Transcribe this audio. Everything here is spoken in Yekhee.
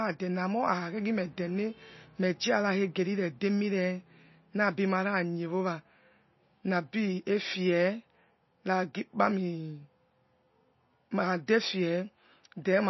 nade ne amoi akha khe gimedene mejara khege nredemi re naboi mara nie wowa nabi efie ragikpami makha defie then